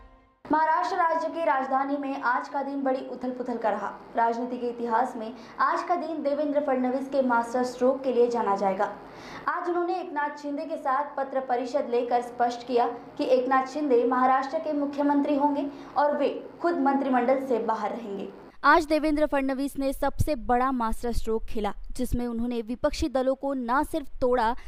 राज्य की राजधानी में आज का दिन बड़ी उथल पुथल का रहा राजनीति के इतिहास में आज का दिन देवेंद्र फडणवीस के मास्टर स्ट्रोक के लिए जाना जाएगा आज उन्होंने एकनाथ शिंदे के साथ पत्र परिषद लेकर स्पष्ट किया कि एकनाथ शिंदे महाराष्ट्र के मुख्यमंत्री होंगे और वे खुद मंत्रिमंडल से बाहर रहेंगे आज देवेंद्र फडणवीस ने सबसे बड़ा मास्टर स्ट्रोक खेला जिसमें उन्होंने विपक्षी दलों को न सिर्फ तोड़ा